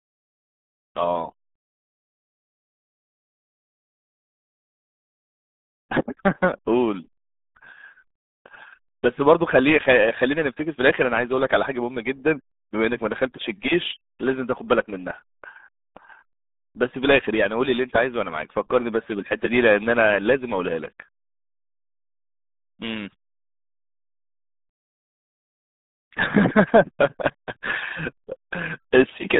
اه قول بس برضو خلي خ- خلينا نفتكر في الاخر انا عايز اقول لك على حاجه مهمه جدا بما انك ما دخلتش الجيش لازم تاخد بالك منها بس في الاخر يعني قول لي اللي انت عايزه وانا معاك فكرني بس بالحته دي لان انا لازم اقولها لك امم السيكا